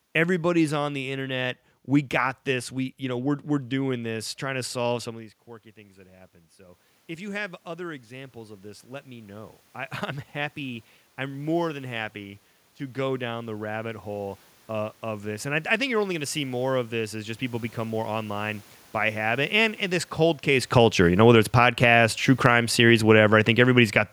everybody's on the internet. We got this. We you know we're we're doing this, trying to solve some of these quirky things that happen. So if you have other examples of this, let me know. I, I'm happy. I'm more than happy to go down the rabbit hole uh, of this. And I, I, think you're only going to see more of this as just people become more online by habit and, and this cold case culture, you know, whether it's podcast, true crime series, whatever. I think everybody's got